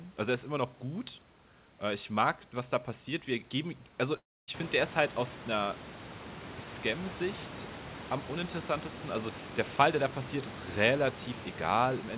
Also er ist immer noch gut, äh, ich mag, was da passiert. Wir geben, also ich finde, der ist halt aus einer Scam-Sicht am uninteressantesten. Also der Fall, der da passiert, ist relativ egal im